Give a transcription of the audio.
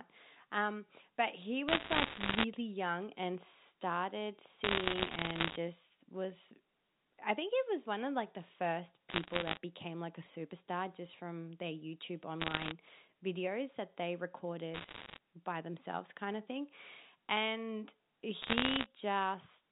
Um, but he was like really young and started singing and just was. I think he was one of like the first people that became like a superstar just from their YouTube online videos that they recorded by themselves, kind of thing. And he just